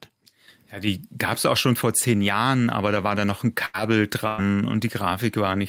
Ja, die gab es auch schon vor zehn Jahren, aber da war da noch ein Kabel dran und die Grafik war nicht